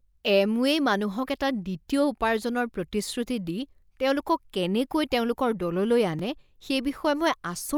এমৱে'ই মানুহক এটা দ্বিতীয় উপাৰ্জনৰ প্ৰতিশ্ৰুতি দি তেওঁলোকক কেনেকৈ তেওঁলোকৰ দললৈ আনে, সেই বিষয়ে মই